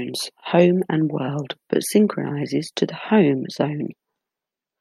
zones-home and world-but synchronizes to the 'home' zone.